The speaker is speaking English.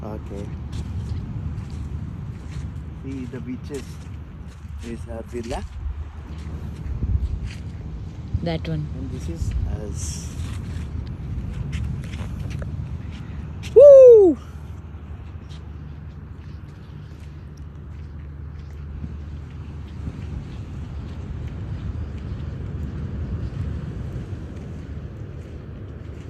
Okay. See the beaches. is our villa. That one. And this is us.